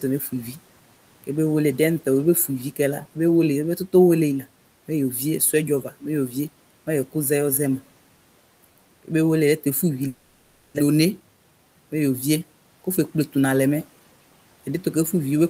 nefʋe ivi kebɛmele ɛdini tobefivi kɛla ɛbɛtɔtɔ weleyɛla mɛyɔ vie sʋɛdzɔ mɛyɔ vie mayɔ ɔkuzɛ zɛma kebewele tɛ efue ivila one mɛyɔ vie kɔfe kpletʋ nalɛ mɛ ɛditokefue ivi